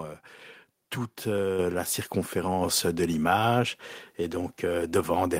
toute la circonférence de l'image et donc devant,